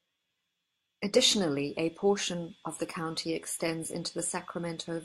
Additionally, a portion of the county extends into the Sacramento